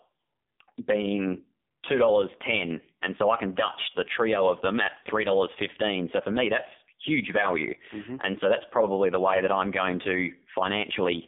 being $2.10. And so I can Dutch the trio of them at $3.15. So for me, that's huge value. Mm-hmm. And so that's probably the way that I'm going to financially